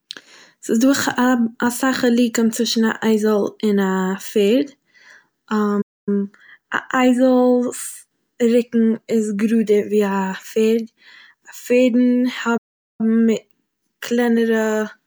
ס'איז דא אסאך חילוקים צווישן א אייזל און א פרעד, א אייז'לס רוקן איז גראדער ווי א פערד, פערד'ן האבן מ- קלענערע